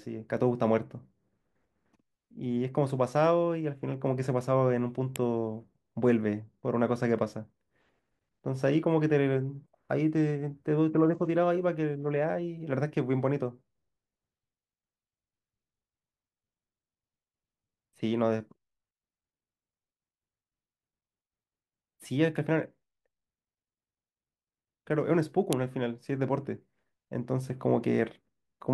así, Katou está muerto. Y es como su pasado y al final como que ese pasado en un punto vuelve por una cosa que pasa. Entonces ahí como que te, ahí te, te, doy- te lo dejo tirado ahí para que lo leas y la verdad es que es bien bonito. Sí, no, de- sí, es que al final, claro, es un Spokon al final, sí es deporte. Entonces como que r- como